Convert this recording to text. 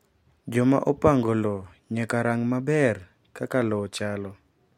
Joma opango lowo nyaka rang’ maber kaka lowo chalo.